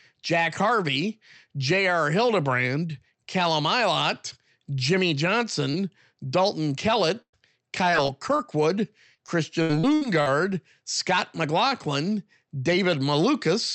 Jack Harvey, J.R. Hildebrand, Callum Ilott, Jimmie Johnson, Dalton Kellett, Kyle Kirkwood, Christian Lundgaard, Scott McLaughlin, David Malukas,